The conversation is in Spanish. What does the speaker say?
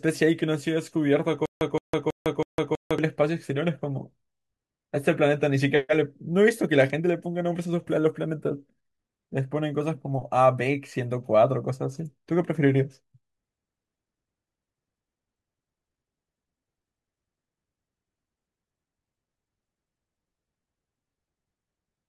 especie ahí que no ha sido descubierta, cosas el espacio exterior es como, a este planeta ni siquiera le... No he visto que la gente le ponga nombres a sus pla- los planetas. Les ponen cosas como A, B, 104 cosas así. ¿Tú qué preferirías?